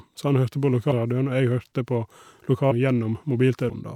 Så han hørte på lokalradioen, og jeg hørte på lokalradioen gjennom mobiltelefonen, da.